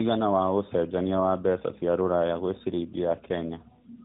mũigana wa ũcenjanĩa wa mbeca cia rũraya gwĩ ciringi ya Kenya